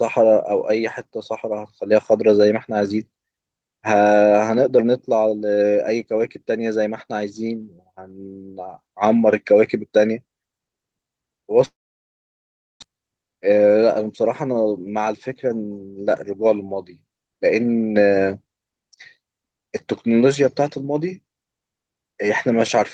صحراء أو أي حتة صحراء هنخليها خضراء زي ما إحنا عايزين ه... هنقدر نطلع لأي كواكب تانية زي ما إحنا عايزين هنعمر الكواكب التانية واثق آه، لا أنا بصراحة أنا مع الفكرة إن لا رجوع للماضي لأن التكنولوجيا بتاعت الماضي احنا مش